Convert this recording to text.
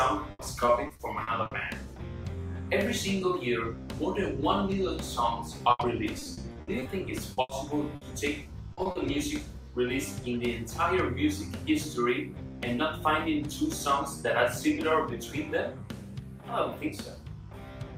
song was copied from another band. Every single year, more than 1 million songs are released do you think it's possible to take all the music released in the entire music history and not finding two songs that are similar between them? I don't think so.